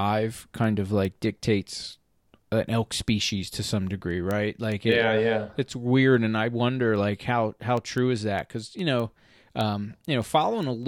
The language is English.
five kind of like dictates an elk species to some degree, right? Like, it, yeah, yeah, it's weird, and I wonder like how how true is that? Because you know, um, you know, following a